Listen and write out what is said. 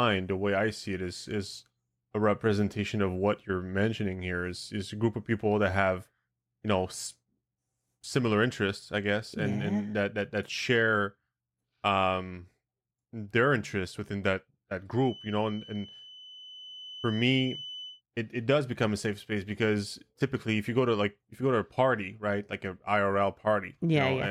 mind, the way I see it is is a representation of what you're mentioning here is is a group of people that have you know s- similar interests, I guess, and yeah. and that that that share um their interests within that that group, you know, and and for me it, it does become a safe space because typically if you go to like if you go to a party right like an IRL party yeah, you know,